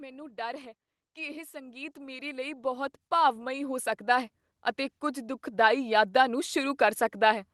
ਮੈਨੂੰ ਡਰ ਹੈ ਕੀ ਇਹ ਸੰਗੀਤ ਮੇਰੇ ਲਈ ਬਹੁਤ ਭਾਵਮਈ ਹੋ ਸਕਦਾ ਹੈ ਅਤੇ ਕੁੱਝ ਦੁੱਖਦਾਈ ਯਾਦਾਂ ਨੂੰ ਸ਼ੁਰੂ ਕਰ ਸਕਦਾ ਹੈ।